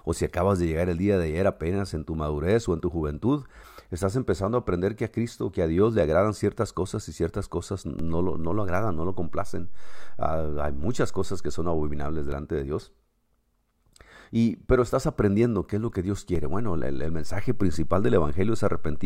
o si acabas de llegar el día de ayer apenas en tu madurez o en tu juventud, estás empezando a aprender que a Cristo, que a Dios le agradan ciertas cosas y ciertas cosas no lo, no lo agradan, no lo complacen. Ah, hay muchas cosas que son abominables delante de Dios pero estás aprendiendo qué es lo que Dios quiere. Bueno, el, mensaje principal del Evangelio es arrepentidos